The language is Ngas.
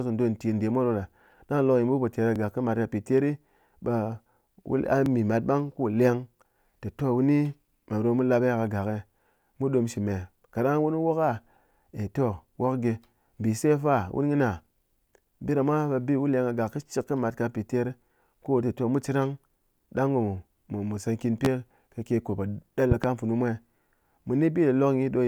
don nti ndemwa ɗoɗa ɗang lokloknyi munpo ter ka gak pi teri, ɓe a mi mat ɓang ku leng té toh wuni me ɗo mu lap eh eh ka gak eh mu ɗom shi me kaɗang wun wok a e toh wok gyi, mbɨse fa wun kɨ ni gha bɨde mwa ɓe bi wu leng gak kɨshɨk kɨ mat ka piter ko té toh mu cherang ɗang mu se kyinpe kake ko ɗel kam funu mwa eh, muni bi loklok nyi ɗo